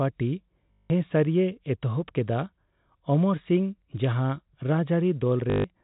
ᱯᱟᱹᱴᱤᱭ ᱦᱮᱥᱟᱹᱨᱤᱭᱮ ᱮᱛᱚᱦᱚᱯ ᱠᱮᱫᱟ, ᱚᱢᱚᱨ ᱥᱤᱝ ᱡᱟᱦᱟ ᱨᱟᱡᱟᱹᱨᱤ ᱫᱚᱞ